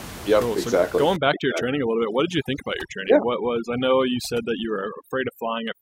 Yep. Cool. So exactly. Going back to your training a little bit, what did you think about your training? Yeah. What was I know you said that you were afraid of flying at